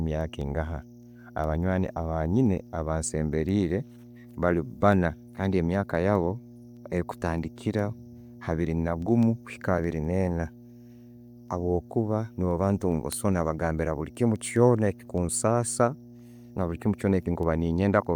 mumyaka engaha. Abanjwani abenine abasembereire bali baana kandi myaka yaabo ekutandikira abiri nagumu, kwika abiri nena habwokuba nibo abantu nensobora nabagambira bulikimu kyona ekikunsasa nabulikimu kyona kyenkuba nenyenda